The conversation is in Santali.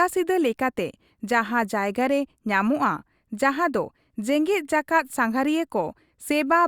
ᱥᱟᱫᱟᱥᱤᱫᱟᱹ ᱞᱮᱠᱟᱛᱮ ᱡᱟᱦᱟᱸ ᱡᱟᱭᱜᱟ ᱨᱮ ᱧᱟᱢᱚᱜᱼᱟ ᱡᱟᱦᱟᱸ ᱫᱚ ᱡᱮᱜᱮᱫ ᱡᱟᱠᱟᱛ ᱥᱟᱸᱜᱷᱟᱨᱤᱭᱟᱹ ᱠᱚ ᱥᱮᱵᱟ